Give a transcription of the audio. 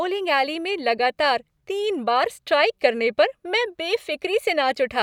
Bowling alley में लगातार तीन बार स्ट्राइक करने पर मैं बेफ़िक्री से नाच उठा।